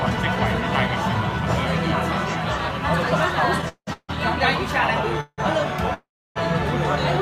拍一下来。